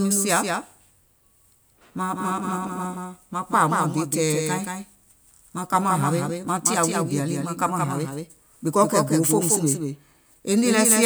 noo sìà maŋ maŋ maŋ maŋ kpȧȧ muȧŋ bi tɛ̀ɛ̀ kaiŋ, maŋ ka maŋ hawe, maŋ tìà wuiyè bìa lii maŋ ka maŋ hawe, because kɛ̀ e gòò fòùm sìwè,